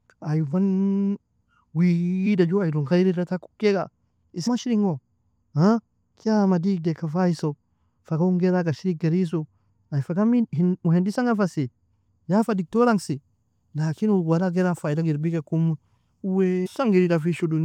ay mann wida jua aylon ghayreda takukiaga, isata ashiringo. yama digideka faiso, fa gon gerag ashiri geriesu, ay fa gami hin- muhandisang fasi, ya fa diktorangsi, لكن uu wala gera faydag irbikenkumu, uu husan giridafishu dunyal